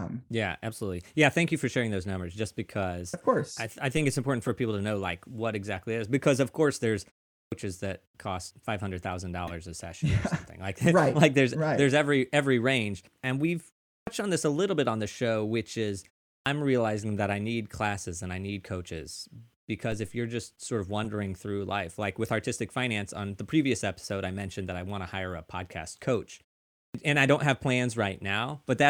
Um, yeah, absolutely. Yeah, thank you for sharing those numbers. Just because, of course, I, th- I think it's important for people to know like what exactly is because, of course, there's coaches that cost five hundred thousand dollars a session or something like right. like there's right. there's every every range, and we've touched on this a little bit on the show, which is I'm realizing that I need classes and I need coaches because if you're just sort of wandering through life, like with artistic finance on the previous episode, I mentioned that I want to hire a podcast coach and and I don't have plans right now, but that's